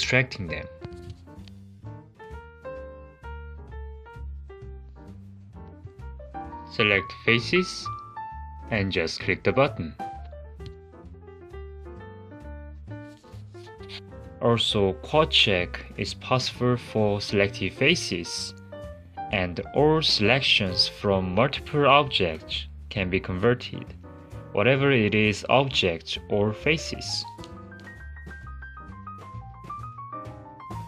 extracting them. Select faces and just click the button. Also, quad check is possible for selected faces and all selections from multiple objects can be converted, whatever it is objects or faces.